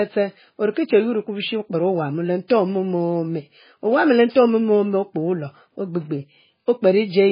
ste oriki, che yuor e'kubishi oche kper owamo le nto ome meme, owamo le nto ome m'e’ me’ okpe wulo ogbegbe okper e'ji aye